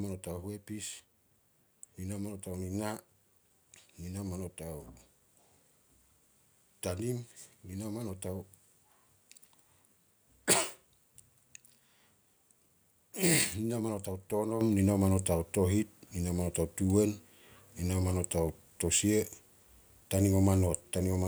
manot ao huepis, nina o manot ao nina, nina o manot ao tanim, nina o manot ao nina o manot ao tonom, nina o manot ao tohit, nina o manot ao tuwen, nina o manot ao tosia, tanim o manot. Tanim o